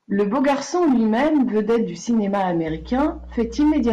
Le beau garçon, lui-même vedette du cinéma Américain, fait immédiatement